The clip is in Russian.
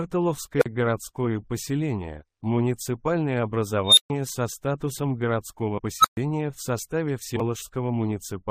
Сертоловское городское поселение, муниципальное образование со статусом городского поселения в составе Всеволожского муниципального